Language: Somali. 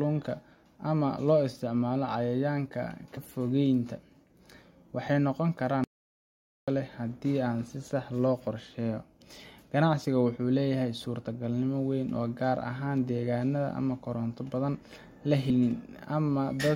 kalluunka, ama loo isticmaalo cayayaanka ka fogeynta waxay noqon karaan leh haddii si sax ah loo qorsheeyo. Ganacsigan wuxuu leeyahay suurtogalnimo weyn gaar ahaan deegaanada ama koronto badan la helin ama